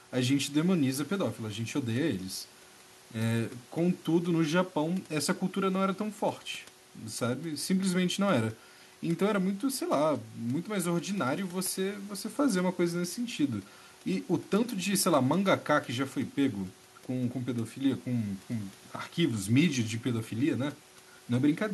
a gente demoniza pedófilo, a gente odeia eles. Contudo, no Japão, essa cultura não era tão forte, sabe? Simplesmente não era. Então era muito, sei lá, muito mais ordinário você você fazer uma coisa nesse sentido. E o tanto de, sei lá, mangaka que já foi pego com, com pedofilia, com, com arquivos, mídia de pedofilia, né? Não é brincadeira.